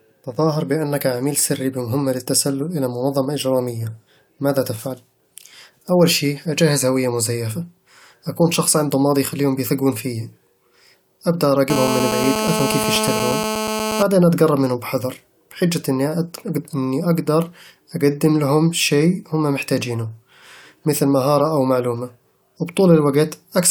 تظاهر بأنك عميل سري بمهمة للتسلل إلى منظمة إجرامية. ماذا تفعل؟ أول شي، أجهز هويّة مزيفة، أكون شخص عنده ماضٍ يخليهم بيثقون فيني أبدا أراقبهم من بعيد، أفهم كيف يشتغلون بعدين أتقرب منهم بحذر، أدخل بحجة إني ا أقدر أقدم لهم شي هم محتاجينه، مثل مهارة أو معلومة وبطول الوقت، أكسب